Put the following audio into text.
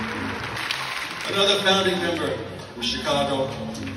Another founding member of Chicago,